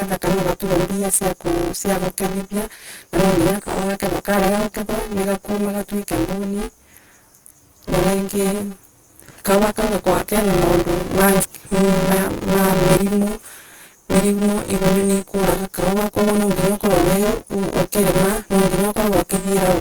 kana ukatura mbia cia gukethithia na nwanginya kauwa gakethwe. Karega gukethwa ni gakuuma gatuike mbuuni na riingi kauwa kau gakoragwa kenamaundu ma mirimu. Mirimu igunyu ni ikuraga kauwa kau koguo nwanginya ukurwe we wiukirima, nwa nginya ukorwe